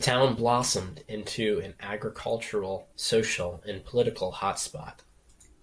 town blossomed into an agricultural, social, and political hot spot.